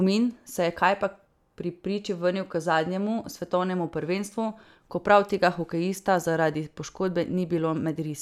Spomin se je kajpak pri priči vrnil k zadnjemu svetovnemu prvenstvu, ko prav tega hokejista zaradi poškodbe ni bilo med